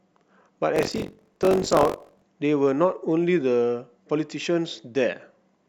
but as it turns out they were not the only politicians there